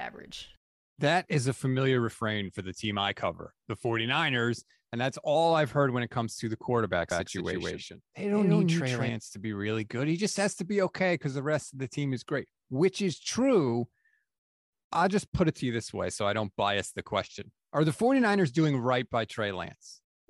average. That is a familiar refrain for the team I cover, the 49ers. And that's all I've heard when it comes to the quarterback situation. They don't need Trey Lance to be really good. He just has to be okay because the rest of the team is great, which is true. I'll just put it to you this way so I don't bias the question. Are the 49ers doing right by Trey Lance?